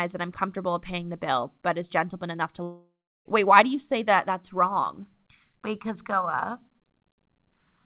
that I'm comfortable paying the bill, but is gentleman enough to Wait, why do you say that that's wrong? Because Goa.